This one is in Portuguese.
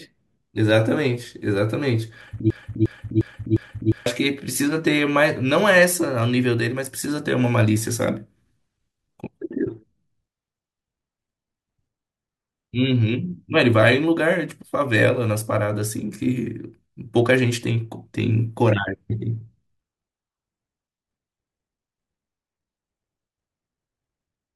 exatamente, exatamente. E acho que precisa ter mais, não é essa ao nível dele, mas precisa ter uma malícia, sabe? Uhum. Não, ele vai em lugar tipo favela, nas paradas assim que pouca gente tem tem coragem.